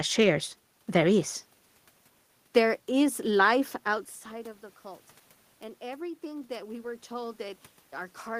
shares, there is. There is life outside of the cult. And everything that we were told that our cars would